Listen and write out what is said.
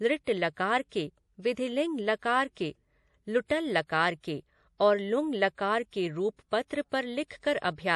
लृट्लकार के, विधिलिङ्लकार के, लुट्लकार के और लुङ्लकार के रूप पत्र पर लिखकर अभ्यास